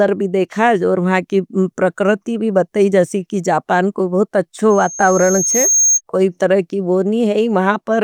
भी देखे, और वहाँ की प्रकरती भी बते जाएगे, जापान को बहुत अच्छो वातावरण है। कोई तरह की वो नहीं है, महाँ पर